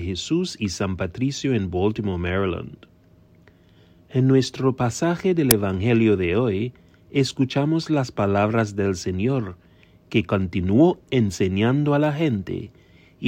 Jesús y San Patricio en Baltimore, Maryland. En nuestro pasaje del Evangelio de hoy, escuchamos las palabras del Señor, que continuó enseñando a la gente y